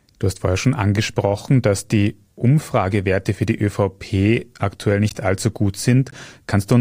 Du hast vorher schon angesprochen, dass die Umfragewerte für die ÖVP aktuell nicht allzu gut sind. Kannst du